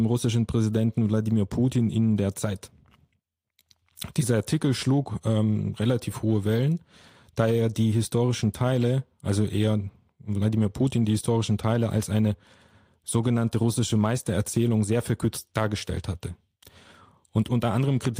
russischen Präsidenten Wladimir Putin in der Zeit. Dieser Artikel schlug ähm, relativ hohe Wellen, da er die historischen Teile, also eher Wladimir Putin die historischen Teile als eine sogenannte russische Meistererzählung sehr verkürzt dargestellt hatte. Und unter anderem